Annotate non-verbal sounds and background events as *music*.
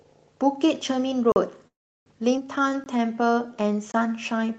*noise* Bukit Chermin Road Lin Tan Temple and Sunshine